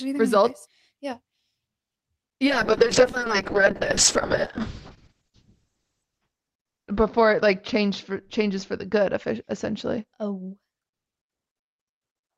anything? Results? Yeah. Yeah, but there's definitely like redness from it. Before it like changed for changes for the good essentially. Oh.